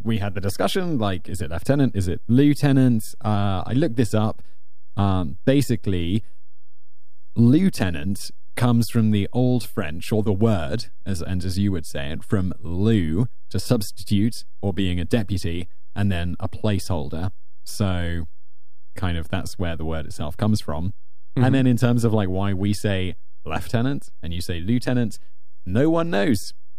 we had the discussion. Like, is it lieutenant? Is it lieutenant? Uh, I looked this up. Um, basically, lieutenant comes from the old French or the word, as and as you would say it, from lieu to substitute or being a deputy, and then a placeholder. So, kind of that's where the word itself comes from. Mm-hmm. And then in terms of like why we say lieutenant and you say lieutenant, no one knows.